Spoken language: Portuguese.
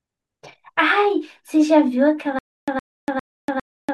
Ai, você já viu aquela